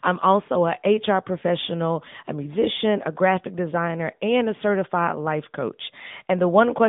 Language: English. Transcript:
I'm also a HR professional, a musician, a graphic designer, and a certified life coach. And the one